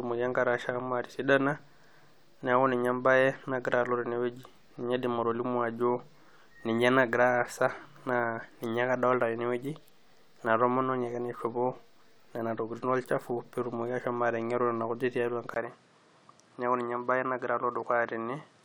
peetumoki enkare ashomo atisidana niaku ninye enbae nagira alo tenewueji. Ninye aidim atolimu ajo ninye nagira aasa naa ninye ake adolita tenewueji ena tomononi aje naishopo nena tokitin olchafu peetumoki ashomo atengeru nena kijit tiatua enkare. Niaku ninye embae nagira alotu dukuya tene